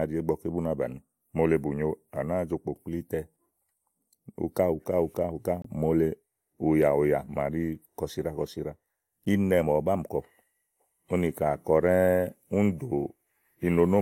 áɖì mòole bù nyo, à nàáa zo kpòkpli ítɛ uká uká mòole ùyà ùyà màa ówó ba kpalí ni kɔsíɖá kɔsíɖá íìnnɛ màa ɔwɔ báà mì kɔ úni ka ákɔ ɖɛ́ɛ́ úni ɖò inonó